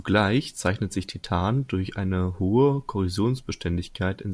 Zugleich zeichnet sich Titan durch eine hohe Korrosionsbeständigkeit in